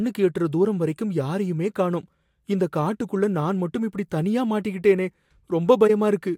கண்ணுக்கு எட்டுற தூரம் வரைக்கும் யாரையுமே காணோம்! இந்த காட்டுக்குள்ள நான் மட்டும் இப்படி தனியா மாட்டிக்கிட்டேனே! ரொம்ப பயமா இருக்கு.